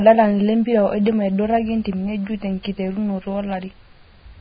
adalani lempira oidim aiduraki entim ng'ejuk tenkiterunoto olari